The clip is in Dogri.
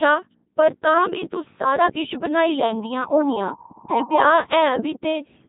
पर तां भी तुस सारा किश बनाई लैंदियां होनियां ते ब्याह् ऐ भी ते